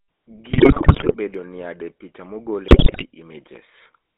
Gima osebedo niade Picha mogol e Getty Images